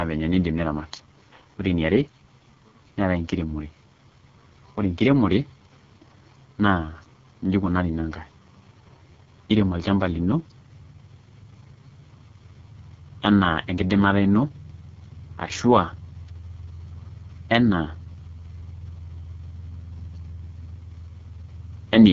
venye nindim niramat . Ore eniare netae enkiremore , ore enkiremore naa inji ikunari ina nkae , irem olchamba lino enaa enkidimata ino ashua enaa , enaa